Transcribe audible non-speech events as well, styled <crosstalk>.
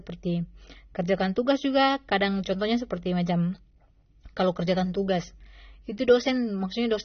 seperti kerjakan tugas juga kadang contohnya seperti macam <noise> kalo kerjakan tugas itu dosen maksudnya dosen